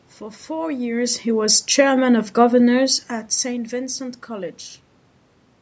For four years he was chairman of governors at Saint Vincent College.